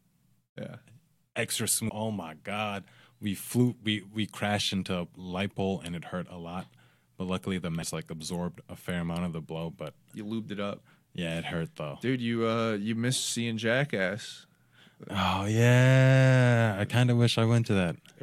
yeah, extra smooth. Oh my god, we flew, we we crashed into a light pole and it hurt a lot. But luckily the mattress like absorbed a fair amount of the blow. But you lubed it up. Yeah, it hurt though. Dude, you uh you missed seeing Jackass. Oh yeah, I kind of wish I went to that. It